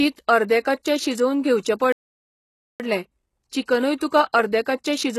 शीत अर्दे कच्चें शिजोवन घेवचें पडलें, चिकनूय तुका अर्दें कच्चें